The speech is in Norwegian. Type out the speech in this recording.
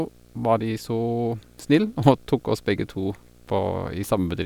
var de så snill og tok oss begge to på i samme bedrift.